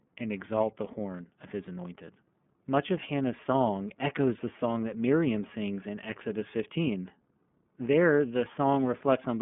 and exalt the horn of his anointed. Much of Hannah's song echoes the song that Miriam sings in Exodus 15. There, the song reflects on